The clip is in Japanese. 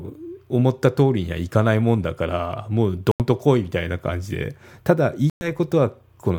思った通りにはいかないもんだからもうどんと来いみたいな感じでただ言いことはこ